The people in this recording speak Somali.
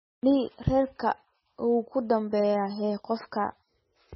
weli wararkii ugu dambeeyay ee qof